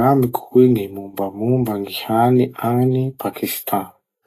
agnamiko hoe gny mombamomba gny hany agny Pakistan?